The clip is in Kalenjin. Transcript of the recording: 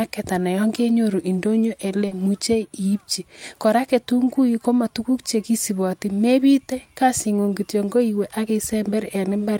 market anan yoon kenyoruu indonyo eleemuchee iityi, koraa ketunguik komatuguk chegisuboti mebiite kassit nguun kityo koiwee abesember en imbaar